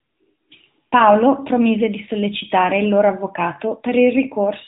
Paolo promise di sollecitare il loro avvocato per il ricorso